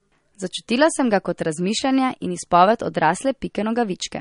Začutila sem ga kot razmišljanje in izpoved odrasle Pike Nogavičke.